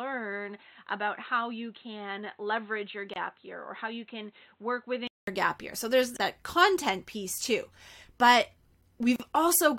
learn about how you can leverage your gap year or how you can work within your gap year. So there's that content piece too. But we've also